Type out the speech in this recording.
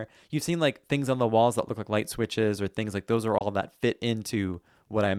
You've seen like things on the walls that look like light switches or things like those are all that fit into what I